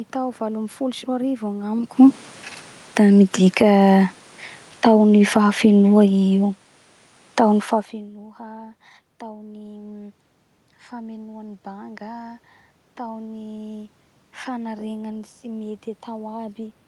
tao valo ambifolo sy roa arivo agnamiko da midika tao ny fahafenoa i io tao ny fahafenoha tao ny famenoa ny banga tao ny fagnaregna tsy mety atao aby